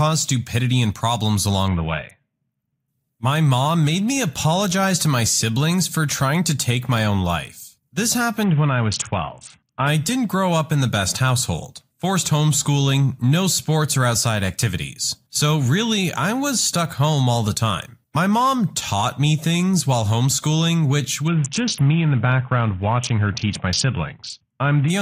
caused stupidity and problems along the way. My mom made me apologize to my siblings for trying to take my own life. This happened when I was 12. I didn't grow up in the best household. Forced homeschooling, no sports or outside activities. So, really, I was stuck home all the time. My mom taught me things while homeschooling, which was just me in the background watching her teach my siblings. I'm the